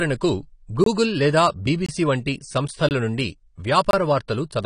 ఉదాహరణకు, గూగుల్ లేదా బిబిసి వంటి సంస్థల నుండి వ్యాపార వార్తలు